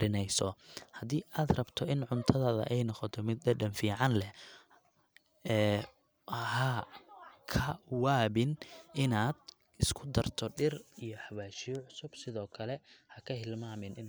karinayso. Haddii aad rabto in cuntadaada ay noqoto mid dhadhan fiican leh, ee ha ka waabin inaad isku darto dhir iyo xawaashyo cusub, sidoo kale ha hilmaamin